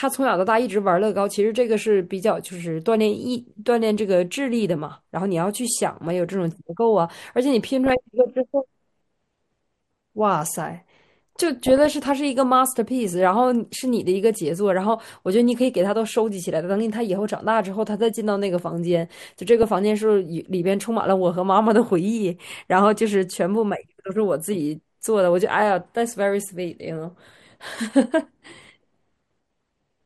从小到大一直玩乐高，其实这个是比较就是锻炼意锻炼这个智力的嘛。然后你要去想嘛，有这种结构啊，而且你拼出来一个之后，哇塞，就觉得是它是一个 masterpiece，然后你是你的一个杰作。然后我觉得你可以给它都收集起来，等他以后长大之后，他再进到那个房间，就这个房间是里里边充满了我和妈妈的回忆，然后就是全部每一个都是我自己做的。我就得哎呀，that's very s w e e t y n o